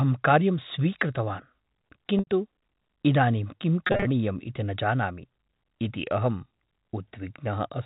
कार्यं स्वीकृतवान् किन्तु इदानीं किं करणीयम् इति न जानामि इति अहं उद्विग्नः